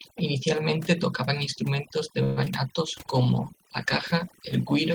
Inicialmente tocaban instrumentos de vallenatos como, la caja, el güiro